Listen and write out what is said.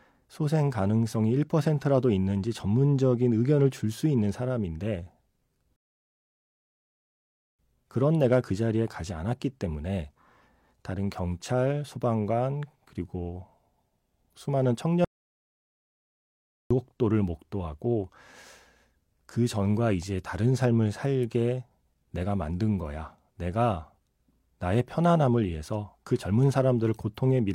소생 가능성이 1%라도 있는지 전문적인 의견을 줄 수 있는 사람인데 그런 내가 그 자리에 가지 않았기 때문에 다른 경찰, 소방관, 그리고 수많은 청년들이 지옥도를 목도하고 그 전과 이제 다른 삶을 살게 내가 만든 거야. 내가 나의 편안함을 위해서 그 젊은 사람들을 고통에